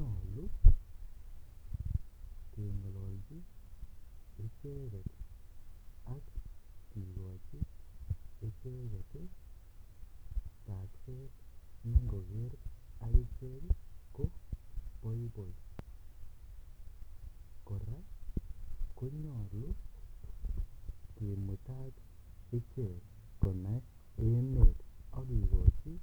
konyolu kengololchi icheket ak kikochi icheket tokset nengoker akichek ko boiboi, kora konyolu kimutat ichek konai emet ak kikochi